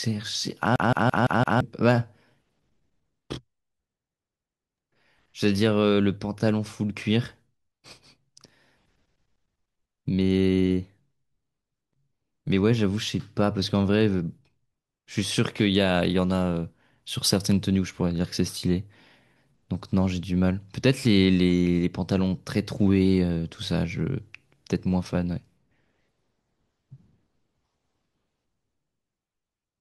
chercher. Ah, bah. Je veux dire, euh, le pantalon full cuir. Mais, mais ouais, j'avoue, je sais pas, parce qu'en vrai, euh, je suis sûr qu'il y a, il y en a euh, sur certaines tenues où je pourrais dire que c'est stylé. Donc non, j'ai du mal. Peut-être les, les, les pantalons très troués, euh, tout ça, je peut-être moins fan, ouais.